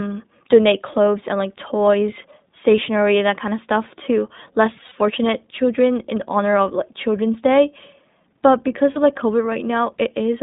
um donate clothes and like toys, stationery, that kind of stuff to less fortunate children in honor of like Children's Day. But because of like COVID right now, it is